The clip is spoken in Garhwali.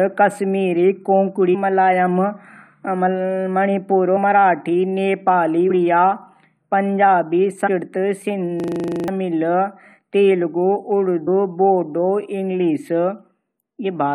nano Ferrari Jaguar Maserati